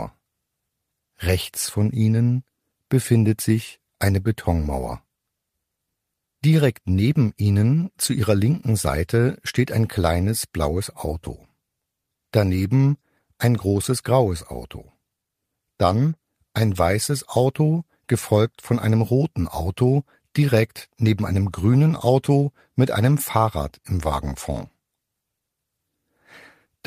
Rechts von Ihnen befindet sich eine Betonmauer. Direkt neben Ihnen zu Ihrer linken Seite steht ein kleines blaues Auto. Daneben ein großes graues Auto. Dann ein weißes Auto, gefolgt von einem roten Auto, direkt neben einem grünen Auto mit einem Fahrrad im Wagenfond.